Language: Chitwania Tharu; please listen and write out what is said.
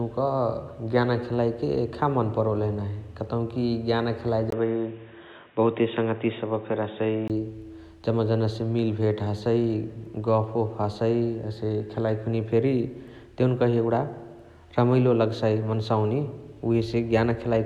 ज्ञाना खेलाएके खा मन परोलही नाही । कतौकी ज्ञाना खेलए जेबही बहुते सङ्हतिय फेरी हसइ । जम्मा जनसे मिलभेट फेरी हसइ, गफ ओफ हसइ । हसे खेलाइ खुनिया फेरी देउनकही एगुणा रमाइलो लगसाइ मन्सावनी । उहेसे ज्ञाना